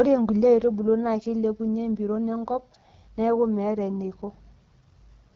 ore inkulie aitubulu naa keilepunyie empiron enkup neeku meeta eneiko